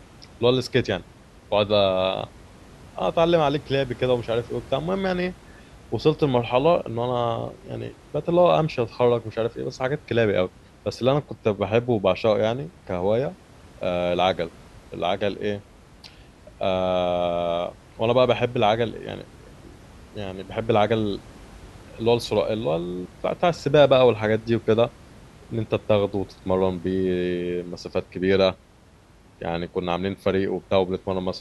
اللي هو السكيت يعني واقعد آه، اتعلم عليه كلابي كده ومش عارف ايه وبتاع المهم يعني وصلت لمرحلة إن أنا يعني بقيت اللي هو أمشي أتحرك مش عارف إيه بس حاجات كلابي أوي بس اللي أنا كنت بحبه وبعشقه يعني كهواية آه العجل العجل إيه آه وأنا بقى بحب العجل يعني يعني بحب العجل اللي هو السرعة اللي هو ال- بتاع بتاع السباق بقى والحاجات دي وكده إن أنت بتاخده وتتمرن بيه مسافات كبيرة يعني كنا عاملين فريق وبتاع وبنتمرن